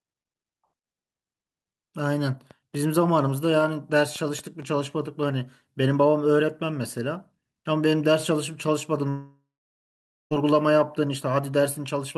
Aynen. Bizim zamanımızda yani ders çalıştık mı çalışmadık mı hani benim babam öğretmen mesela. Ama benim ders çalışıp çalışmadığımla sorgulama yaptığını işte hadi dersini çalış